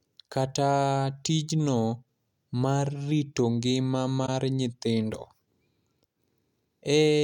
kata tijno mar rito ngima mar nyithindo. E